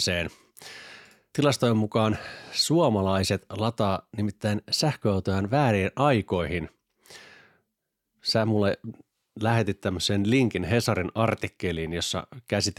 Tilastojen mukaan suomalaiset lataa nimittäin sähköautojen väärin aikoihin. Sä mulle lähetit tämmöisen linkin Hesarin artikkeliin, jossa